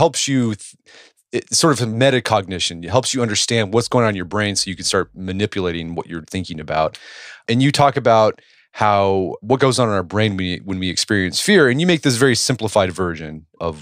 helps you. it sort of metacognition. It helps you understand what's going on in your brain so you can start manipulating what you're thinking about. And you talk about how what goes on in our brain when we, when we experience fear. And you make this very simplified version of